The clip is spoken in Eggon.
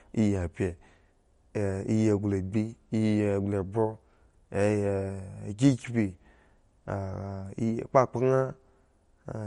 iyiebye iyi glu agbi iyi glubue eh kikipi a yi angbabaŋ